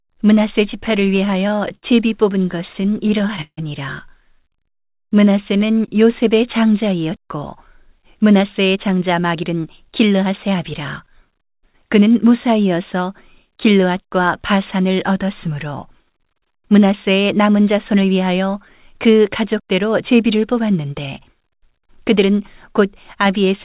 문하세 지파를 위하여 제비 뽑은 것은 이러하니라. 문하세는 요셉의 장자이었고 문하세의 장자 마길은 길르앗의 아비라. 그는 무사이어서 길르앗과 바산을 얻었으므로 문하세의 남은 자손을 위하여 그 가족대로 제비를 뽑았는데 그들은 곧 아비에셀의